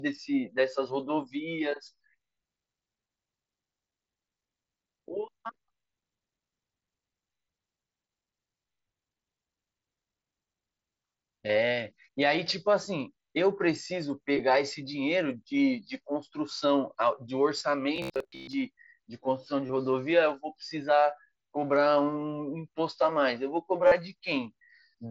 desse, dessas rodovias. É, e aí, tipo assim, eu preciso pegar esse dinheiro de, de construção, a- de orçamento aqui de, de construção de rodovia, eu vou precisar cobrar um imposto a mais. Eu vou cobrar de quem?